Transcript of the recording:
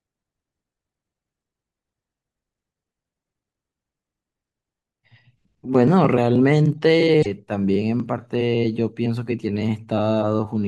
Bueno, realmente también en parte yo pienso que tiene Estados